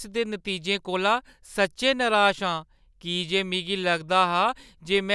दे नतीजें कोला सच्चैं नराश आं की जे मिगी लगदा हा जे